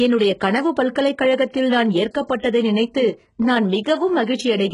என்னுடைய கனவுப் பல்கலைக்கழகத்தில் நான் ஏற்கப்பட்டதை நினைத்து நான் மிகவும் மகிழ்ச்சியடைகிறேன்.